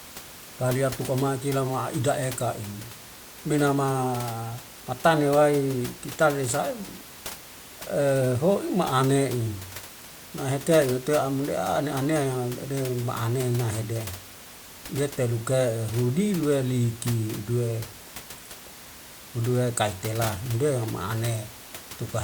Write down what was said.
taliatu kumai kilama ida eka'i, me nama matane wai kitale sai hoi ma ane'i neheke ete amde ane naea ene ma ane nahede deteluke'e hudi luwe liki duwe uduwe kai tela de ma ane tuka